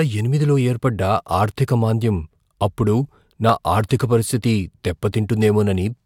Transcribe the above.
ఎనిమిదిలో ఏర్పడ్డ ఆర్థిక మాంద్యం అప్పుడు నా ఆర్థిక పరిస్థితి దెబ్బతింటుందేమోనని